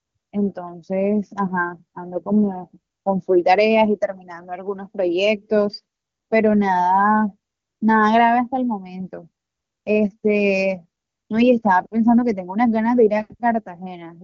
entonces, ajá, ando como con full tareas y terminando algunos proyectos, pero nada, nada grave hasta el momento. Este, no, y estaba pensando que tengo unas ganas de ir a Cartagena